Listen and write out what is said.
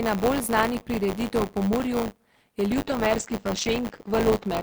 Ena bolj znanih prireditev v Pomurju je ljutomerski Fašenk v Lotmerki.